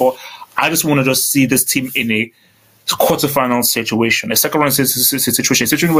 but I just want to just see this team in a quarterfinal situation, a second round situation, a situation where,